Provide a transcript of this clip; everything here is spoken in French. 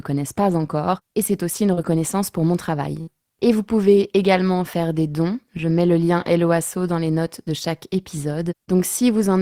connaissent pas encore, et c'est aussi une reconnaissance pour mon travail. Et vous pouvez également faire des dons, je mets le lien Helloasso dans les notes de chaque épisode. Donc si vous en